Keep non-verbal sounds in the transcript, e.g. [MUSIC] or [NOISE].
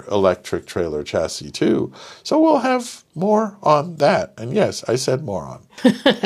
electric trailer chassis too. So we'll have more on that. And yes, I said moron. [LAUGHS]